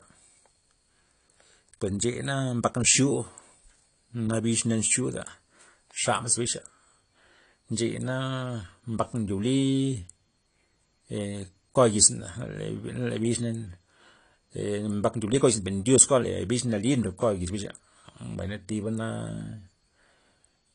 per nchena' mbak nxu'u, na bix na nxu'uda, xa mbes bix, nche'ana mbak ndyobli ee ko'a yisna le- le bix mbak ndyobli ko'a yisna per ndyus ko'a le bix nali ndob ko' yis bix'a, mbay na thibana,